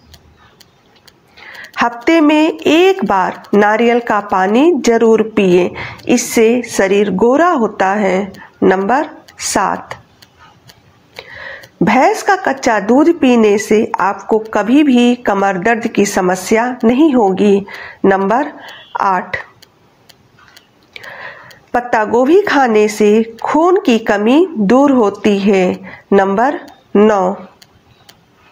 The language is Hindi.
हफ्ते में एक बार नारियल का पानी ज़रूर पिए इससे शरीर गोरा होता है नंबर सात भैंस का कच्चा दूध पीने से आपको कभी भी कमर दर्द की समस्या नहीं होगी नंबर आठ पत्ता गोभी खाने से खून की कमी दूर होती है नंबर नौ